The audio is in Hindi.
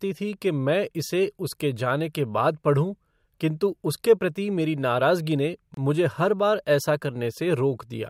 थी कि मैं इसे उसके जाने के बाद पढ़ूँ किन्तु उसके प्रति मेरी नाराज़गी ने मुझे हर बार ऐसा करने से रोक दिया।